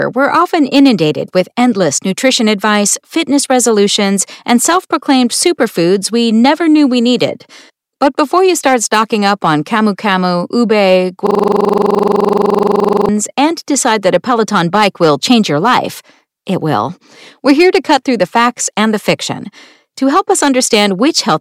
we're often inundated with endless nutrition advice, fitness resolutions, and self proclaimed superfoods we never knew we needed. But before you start stocking up on camu camu, ube, and decide that a Peloton bike will change your life, it will. We're here to cut through the facts and the fiction. To help us understand which healthy